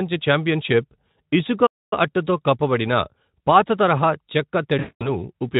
championship ఇసుక అట్టతో కప్పబడిన పాతతరహా చెక్క తెడ్డులను